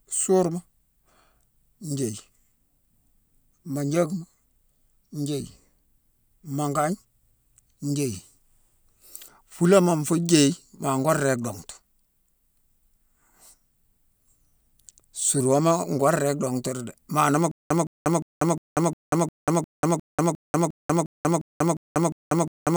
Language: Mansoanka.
Suurma njééye; manjaguma njééye; mankagne njééye; fuulama fu jééye ma ngo ringi dongtu. Surwama ngo ringi dongturi dé, ma ni mu